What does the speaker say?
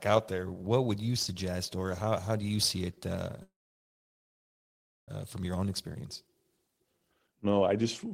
out there. What would you suggest, or how, how do you see it uh, uh from your own experience? No, I just,